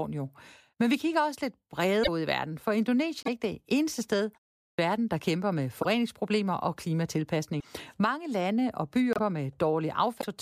Borneo. Men vi kigger også lidt bredere ud i verden, for Indonesien ikke det eneste sted verden, der kæmper med forureningsproblemer og klimatilpasning. Mange lande og byer kæmper med dårlig affaldssortering,